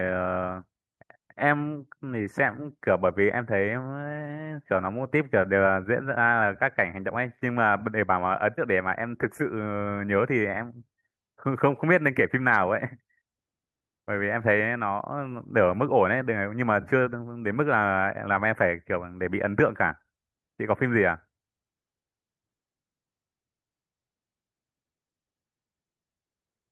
ờ, em thì xem cũng kiểu bởi vì em thấy ấy, kiểu nó mô típ kiểu đều là diễn ra là các cảnh hành động ấy nhưng mà để bảo mà ấn tượng để mà em thực sự nhớ thì em không không không biết nên kể phim nào ấy bởi vì em thấy nó đều ở mức ổn ấy đều- nhưng mà chưa đến mức là làm em phải kiểu để bị ấn tượng cả chị có phim gì à